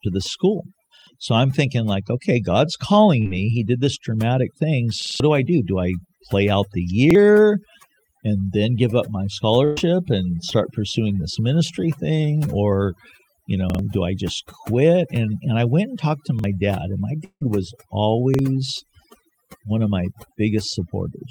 yeah. to this school. So I'm thinking like, okay, God's calling me. He did this dramatic thing. So what do I do? Do I play out the year and then give up my scholarship and start pursuing this ministry thing or you know, do I just quit? And and I went and talked to my dad, and my dad was always one of my biggest supporters,